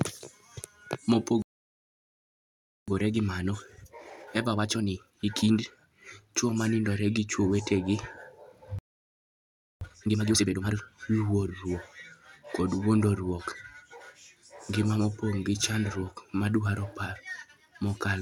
Mopogore gi mano, Eva wacho ni, e kind chwo ma nindore gi chwo wetegi, ngimagi osebedo mar luoro koda wuondruok; ngima mopong ' gi chandruok madwaro paro mokalo